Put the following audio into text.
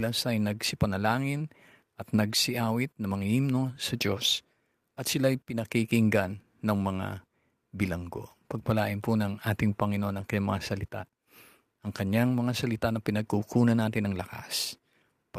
Silas ay nagsipanalangin at nagsiawit ng mga himno sa Diyos at sila'y pinakikinggan ng mga bilanggo. Pagpalain po ng ating Panginoon ang kanyang mga salita. Ang kanyang mga salita na pinagkukunan natin ng lakas,